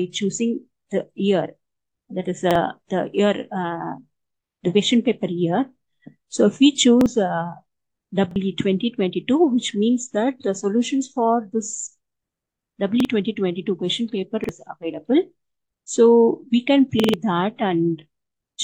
choosing the year, that is uh, the year, uh, the question paper year. So if we choose uh, 2022, which means that the solutions for this EE 2022 question paper is available. So we can play that and